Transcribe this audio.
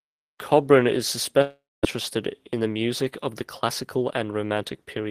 Kobrin is especially interested in the music of the classical and romantic